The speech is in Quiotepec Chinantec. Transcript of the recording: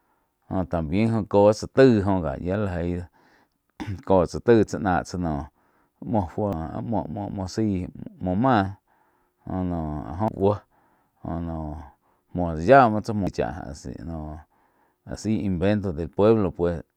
También dó tsá taíg joh ká yíah la eíg có tsá taiag chá náh tsá noh muó áh muo-muo zái muó máh jóh noh áh joh búo jóh nóh múo tsá yá múo tsá muo cháh nóh áh si invento del pueblo pues